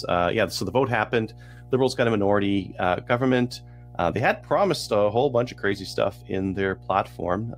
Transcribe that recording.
uh, yeah. So the vote happened. Liberals got a minority uh, government. Uh, they had promised a whole bunch of crazy stuff in their platform.